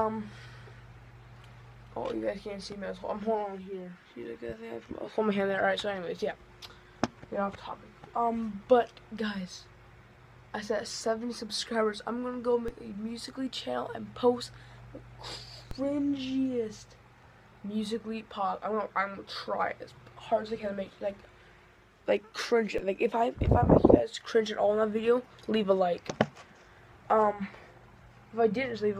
um, oh you guys can't see me, well. I'm holding on here, see the good thing, i am hold my hand there, alright, so anyways, yeah, get off topic, um, but guys, I said 70 subscribers, I'm gonna go make a Musical.ly channel and post cringiest Musical.ly pop. I'm gonna, I'm gonna try as hard as I can to make like like cringe. Like if I if I make you guys cringe at all in that video, leave a like. Um, if I did, just leave a